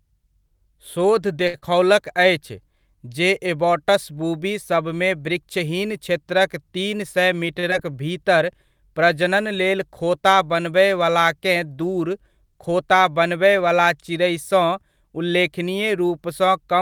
शोध देखौलक अछि, जे एबॉट्स बूबी सभमे वृक्षहीन क्षेत्रक तीन सए मीटरक भीतर प्रजनन लेल खोता बनबयवलाकेँ दूर खोता बनबयवला चिड़ैसँ उल्लेखनीय रूपसँ